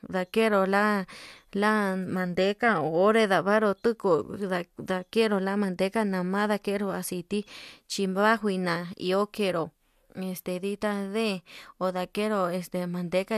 ndakero la'a la'a manteca onre ndavaru tuku ndakeru la'a manteca nama ndakenro aciti chivajuina iho ndakero este ditá deen odakero manteca